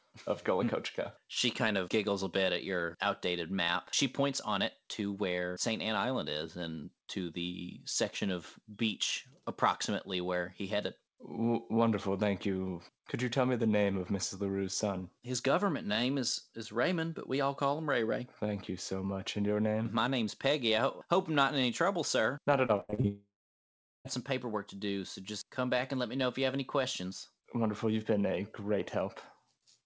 of Golikochka. she kind of giggles a bit at your outdated map. She points on it to where St. Anne Island is and to the section of beach approximately where he headed. W- wonderful, thank you. Could you tell me the name of Mrs. LaRue's son? His government name is, is Raymond, but we all call him Ray Ray. Thank you so much. And your name? My name's Peggy. I ho- hope I'm not in any trouble, sir. Not at all, Peggy. got some paperwork to do, so just come back and let me know if you have any questions. Wonderful. You've been a great help